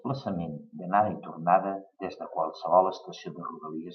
desplaçament d'anada i tornada des de qualsevol estació de Rodalies